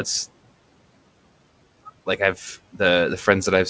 It's like I've the the friends that I've